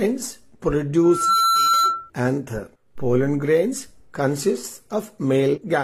grains produced in the anther. Pollen grains consists of male